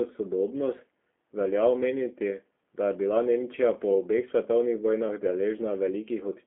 sodobnost, velja omeniti, da je bila Nemčija po obeh svetovnih vojnah deležna velikih